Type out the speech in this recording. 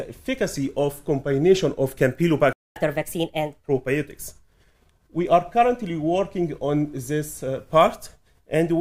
efficacy of combination of Campylobacter vaccine and probiotics. We are currently working on this uh, part and